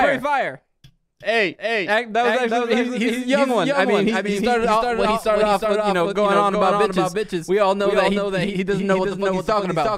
pretty fire. Hey. That was actually he, he's a young one. I mean, he he started off when he started off with you know going on about bitches. We all know that he, he he doesn't know what the fuck he's talking